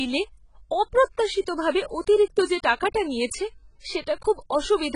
বিলে অপ্রত্যাশিতভাবে অতিরিক্ত যে টাকাটা নিয়েছে সেটা খুব